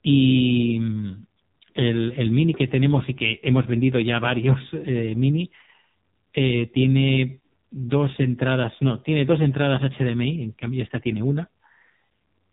Y mm, el, mini que tenemos y que hemos vendido ya varios eh, mini eh, tiene dos entradas, no, tiene dos entradas HDMI, en cambio esta tiene una.